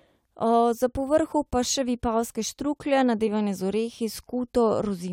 za povrhu pa še vipavske štruklje, nadevane z orehi, skuto,